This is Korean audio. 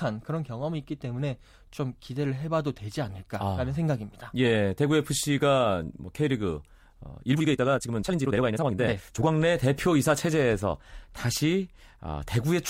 그런 경험이 있기 때문에 좀 기대를 해봐도 되지 않을까라는 아. 생각입니다. 예, 대구 FC가 뭐 K리그 어, 일부 리그에 있다가 지금은 챌린지로 내려가 있는 상황인데 네. 조광래 대표 이사 체제에서 다시 아, 대구의